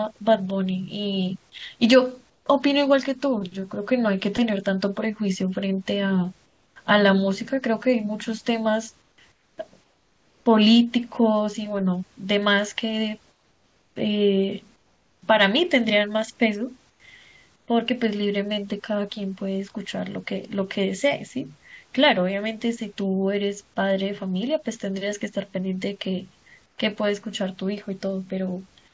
Bad Bunny y, y yo opino igual que tú. Yo creo que no hay que tener tanto prejuicio frente a, a la música. Creo que hay muchos temas políticos y bueno, demás que eh, para mí tendrían más peso porque pues libremente cada quien puede escuchar lo que, lo que desee, ¿sí? Claro, obviamente si tú eres padre de familia, pues tendrías que estar pendiente de que, que puede escuchar tu hijo y todo, pero...